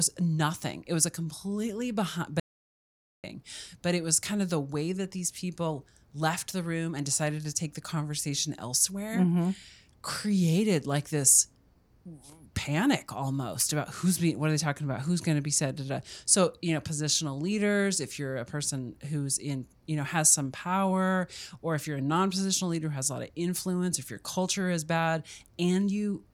was nothing it was a completely behind, meeting but it was kind of the way that these people left the room and decided to take the conversation elsewhere mm-hmm. created like this panic almost about who's being what are they talking about who's going to be said da, da. so you know positional leaders if you're a person who's in you know has some power or if you're a non-positional leader who has a lot of influence if your culture is bad and you